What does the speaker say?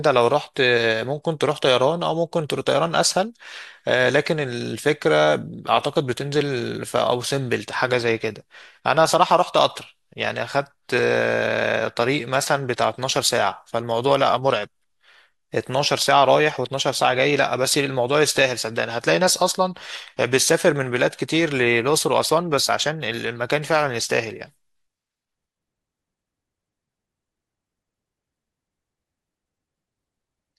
انت لو رحت آه، ممكن تروح طيران او ممكن تروح طيران اسهل آه، لكن الفكره اعتقد بتنزل في او سيمبل حاجه زي كده انا صراحه رحت قطر يعني اخدت آه، طريق مثلا بتاع 12 ساعه فالموضوع لا مرعب 12 ساعة رايح و12 ساعة جاي لا بس الموضوع يستاهل صدقني هتلاقي ناس أصلا بتسافر من بلاد كتير للأقصر وأسوان بس عشان ال- المكان فعلا يستاهل يعني